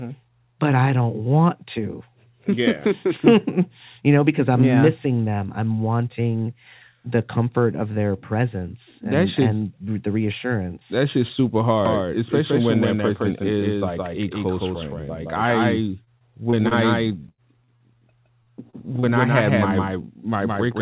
but I don't want to. Yeah. you know, because I'm yeah. missing them. I'm wanting the comfort of their presence and, that and the reassurance. That's just super hard, especially when that person is like a close friend. Like I, when I, when I had my my breakup,